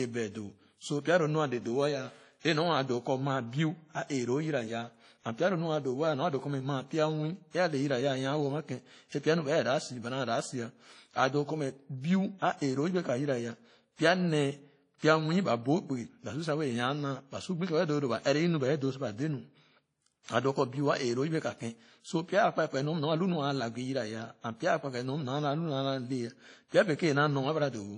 bea doo so pya lo my ale doo-aya é mu a doo kɔ maa biu a eeloo yira yah and pya lo nu a doo-woo aya mora doo kɔ maa pya muii e ale yiraya a nwa-wo ama keh é pya nu be si be nan dap sia a doo kɔ mɛ biu a eeloo yeba ya pya nee pya nwii ba boo kpugi ba sor sia wɛɛ yaa naa ba su gbo ken bae doo sa ba de nu a doo kɔ biu a eeloo yebe ka keh so pya akpe akpe nor a lu nua a lap gi yora ya and pya akpe akpe mum é lu nu a naale pya beke ba naa nyor a bara doo-wo